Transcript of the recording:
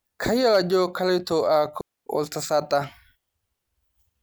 kayiolo ajo kaloito aaku oltsata